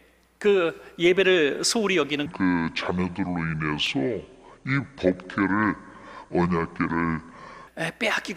그 예배를 소홀히 여기는 그 자녀들로 인해서 이 법계를 언약계를 빼앗기고